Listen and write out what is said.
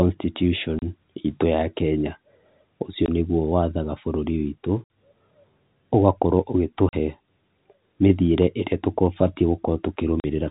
constitution itũ ya Kenya, ũcio nĩguo wathaga bũrũri witũ, ũgakorwo ũgĩtũhe mĩthiĩre ĩrĩa tũbatie gũkorwo tũkĩrũmĩrĩra